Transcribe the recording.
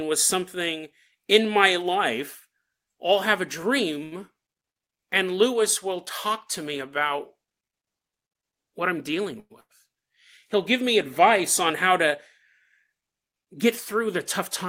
with something in my life, I'll have a dream and Lewis will talk to me about what I'm dealing with. He'll give me advice on how to get through the tough